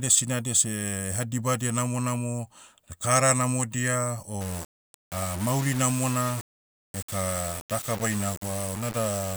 sinadia seh, eha dibadia namonamo, kara namodia, o, mauri namona, eka daka baina gwa, unada,